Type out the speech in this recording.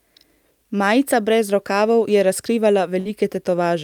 Majica brez rokavov je razkrivala velike tetovaže.